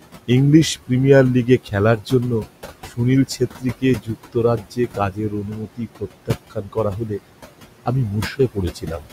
English Premier লিগে খেলার জন্য সুনীল ছেত্রীকে যুক্তরাজ্যে কাজের অনুমতি প্রত্যাখ্যান করা হলে আমি মুষড়ে পড়েছিলাম।